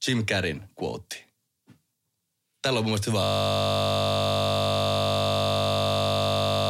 Jim Carin quote. Tällä on mun mielestä hyvä